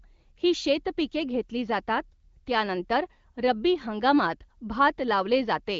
ही शेतपिके घेतली जातात, त्यानंतर रब्बी हंगामात भात लावले जाते.